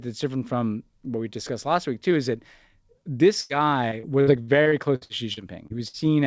that's different from what we discussed last week too is that this guy was like very close to Xi Jinping. He was seen